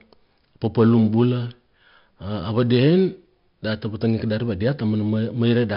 papalum bula, a vaden data vatangia bea diat auaman maira